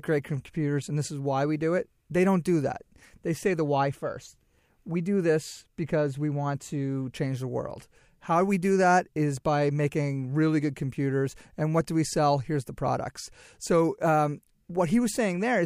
great computers, and this is why we do it. They don't do that. They say the why first. We do this because we want to change the world. How we do that is by making really good computers. And what do we sell? Here's the products. So, um, what he was saying there